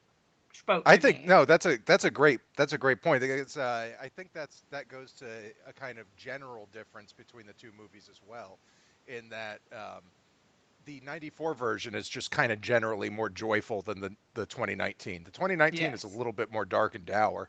spoke. I think me. no, that's a that's a great that's a great point. It's uh, I think that's that goes to a kind of general difference between the two movies as well, in that um, the '94 version is just kind of generally more joyful than the the 2019. The 2019 yes. is a little bit more dark and dour.